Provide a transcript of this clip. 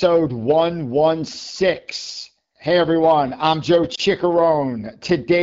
116. Hey everyone, I'm Joe Ciccarone. Today's